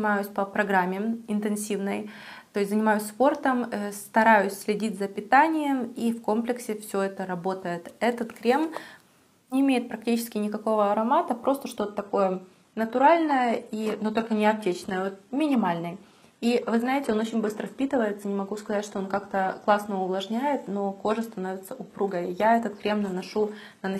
занимаюсь по программе интенсивной, то есть занимаюсь спортом, э, стараюсь следить за питанием, и в комплексе все это работает. Этот крем не имеет практически никакого аромата, просто что-то такое натуральное, и, но только не аптечное, вот минимальный. И вы знаете, он очень быстро впитывается, не могу сказать, что он как-то классно увлажняет, но кожа становится упругой. Я этот крем наношу,